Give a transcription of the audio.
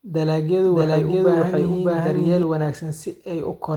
Dalagyadu waxay u baahan yihiin daryeel wanaagsan si ay u